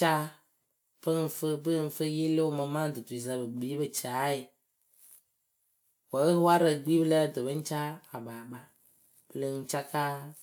caa, pɨ ŋ fɨ pɨ ŋ fɨ yɩlɩʊ mɨ maŋtɩtuisa pɨ kpii pɨ caa yɩ. Wǝ́ warǝ gbii pɨ lǝ́ǝ tɨ pɨ ŋ caa akpaakpa pɨ lɨŋ cakaa